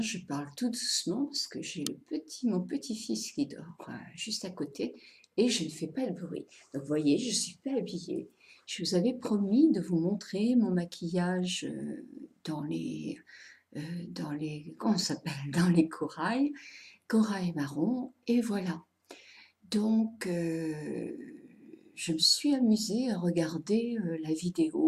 je parle tout doucement parce que j'ai le petit, mon petit-fils qui dort euh, juste à côté et je ne fais pas de bruit. Donc vous voyez, je suis pas habillée. Je vous avais promis de vous montrer mon maquillage euh, dans les euh, dans les comment s'appelle dans les corails, corail marron et voilà. Donc je me suis amusée à regarder la vidéo